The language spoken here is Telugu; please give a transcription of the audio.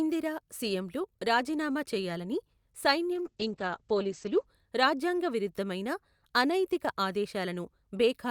ఇందిర, సీఎంలు రాజీనామా చేయాలని, సైన్యం ఇంకా పోలీసులు రాజ్యాంగ విరుద్ధమైన, అనైతిక ఆదేశాలను బేఖాతరు